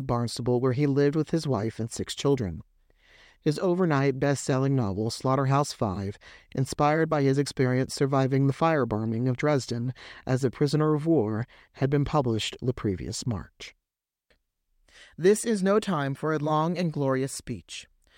Barnstable where he lived with his wife and six children. His overnight best-selling novel Slaughterhouse 5, inspired by his experience surviving the firebombing of Dresden as a prisoner of war, had been published the previous March. This is no time for a long and glorious speech.